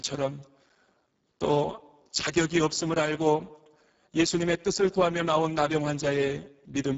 믿음처럼 또 자격이 없음을 알고 예수님의 뜻을 구하며 나온 나병 환자의